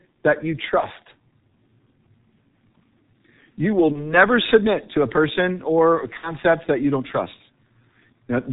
that you trust. You will never submit to a person or a concept that you don't trust. You know,